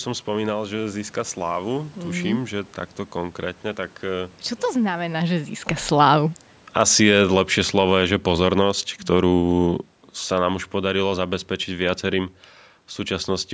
som spomínal, že získa slávu, tuším, mm. že takto konkrétne, tak... E, Čo to znamená, že získa slávu? Asi je lepšie slovo, je, že pozornosť, ktorú sa nám už podarilo zabezpečiť viacerým v súčasnosti